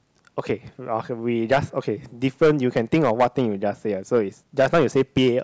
okay or we can just okay different you can think of what thing you just say ah so it's just now you say p_a